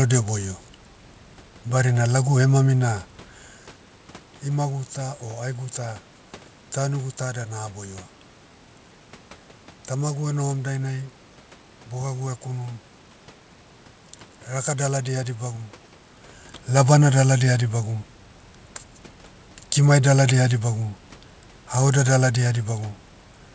lalodia boio. Badina lagu hemami na, imagu ta o aegu ta, tanigu ta da naha boioa. Tamagu enohom dainai, bogagu ekunum, raka daladi eha dibagu, labana daladi eha dibagum, kimai daladi eha dibagum, haoda daladi eha dibagum,